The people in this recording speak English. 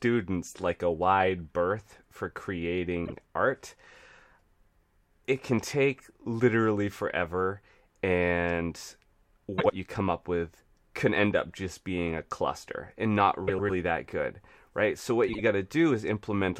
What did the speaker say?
students like a wide berth for creating art, it can take literally forever and what you come up with can end up just being a cluster and not really that good, right? So what you got to do is implement